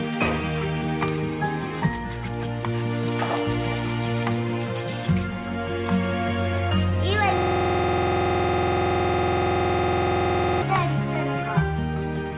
ഈ വലിയ മുട്ട